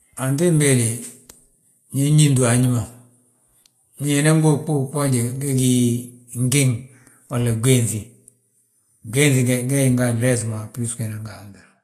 Antimbi he de, ño inñiti wi a ñi ma, ñe inan ɓuu, ɓuu gboonje, ge gí ngiŋ, walla gwénŧi, gwénŧ ge gee nga anles ma bilisgo inan gaa ales